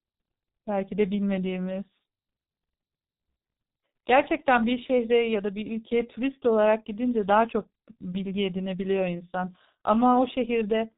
Belki de bilmediğimiz. Gerçekten bir şehre ya da bir ülkeye turist olarak gidince daha çok bilgi edinebiliyor insan. Ama o şehirde